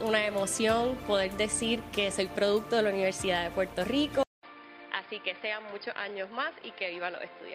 una emoción poder decir que soy producto de la Universidad de Puerto Rico, así que sean muchos años más y que vivan los estudiantes.